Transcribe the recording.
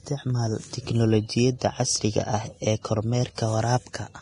Isticmaal tignoolajiyada casriga ah ee kormeerka waraabka.